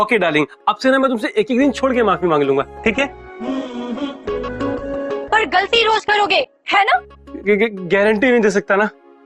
okay okay, darling अब से ना मैं तुमसे एक एक दिन छोड़ के माफी मांग लूंगा ठीक है पर गलती रोज करोगे है ना गारंटी नहीं दे सकता ना